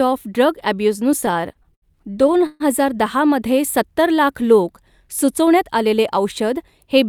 of Drug अब्युजनुसार, दोन हजार दहा मध्ये सत्तर लाख लोक सुचवण्यात आलेले औषध हे